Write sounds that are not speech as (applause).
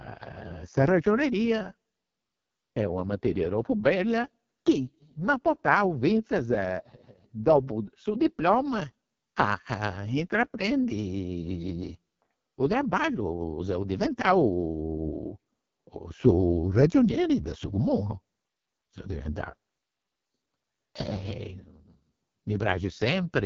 (hesitation) sa ragioneria est una materia tropu bella chi m'at portau finzas, dopu su diploma, a intraprendi unu traballu. Seu diventau su (hesitation) ragionieri de su comunu, seu diventau. Mi praxit